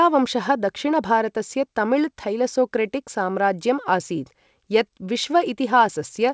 चोलावंशः दक्षिणभारतस्य तमिल थैलसोक्रेटिक साम्राज्यम् आसीत्, यत् विश्व इतिहासस्य